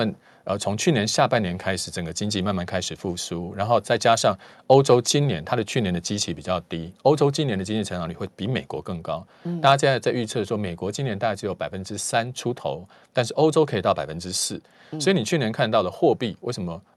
们呃，从去年下半年开始，整个经济慢慢开始复苏，然后再加上欧洲今年它的去年的基器比较低，欧洲今年的经济成长率会比美国更高。嗯，大家现在在预测说，美国今年大概只有百分之三出头，但是欧洲可以到百分之四。所以你去年看到的货币为什么？